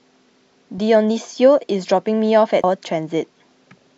Dionicio is dropping me off at Tower Transit